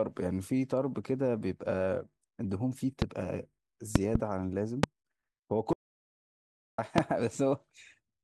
طرب يعني في طرب كده بيبقى الدهون فيه بتبقى زيادة عن اللازم هو كله بس هو